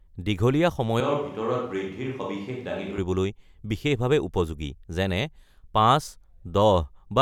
দীঘলীয়া সময়ৰ ভিতৰত বৃদ্ধিৰ সবিশেষ দাঙি ধৰিবলৈ বিশেষভাৱে উপযোগী, যেনে ৫, ১০,